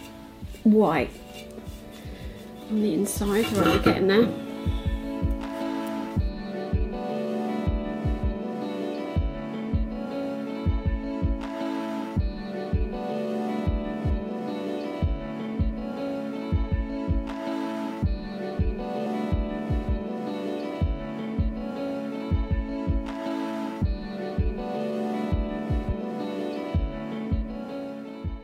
white on the inside right we're getting there